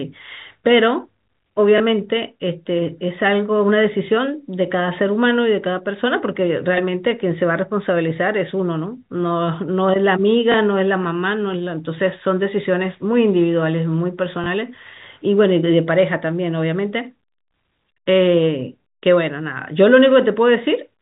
así. Pero, obviamente, este, es algo, una decisión de cada ser humano y de cada persona, porque realmente quien se va a responsabilizar es uno, ¿no? No, no es la amiga, no es la mamá, no es la... Entonces, son decisiones muy individuales, muy personales, y bueno, y de de pareja también, obviamente. Eh, que bueno, nada. Yo lo único que te puedo decir